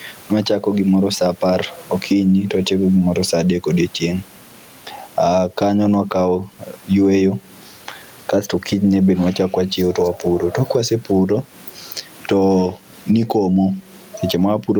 newachako gimoro sa apar okinyi to watieko gimoro sa adek odiochieng'. A kanyo nwakawo yweyo kasto kinyne be nwachak wachiewo to wapuro. Tok kwasepuro to nikomo, seche mawapurono